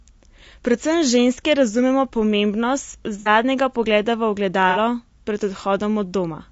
Predvsem ženske razumemo pomembnost zadnjega pogleda v ogledalo pred odhodom od doma.